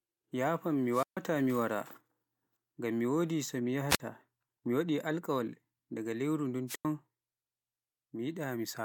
yafan mi wawaata mi wara, ngam wodi somi yahta, mi waɗi alkawal daga lewru ndun ton, mi yiɗa mi